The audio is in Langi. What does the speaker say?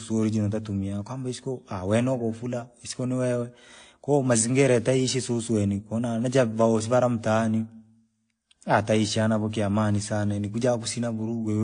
orijino tatumia kwamba isiko we nokufura isiko no wewe, koo mazingira toishii susu yanii kononii javawaa mtaani. taisha navo kiamani saana yanii kuja kusina vurugu